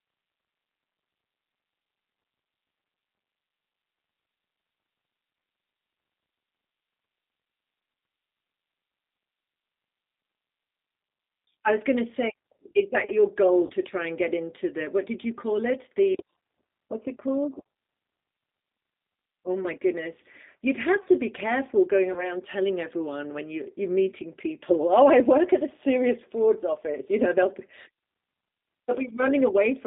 I was going to say, is that your goal to try and get into the, what did you call it? The, what's it called? Oh my goodness. You'd have to be careful going around telling everyone when you, you're meeting people, oh, I work at the Serious Frauds Office. You know, they'll be, they'll be running away from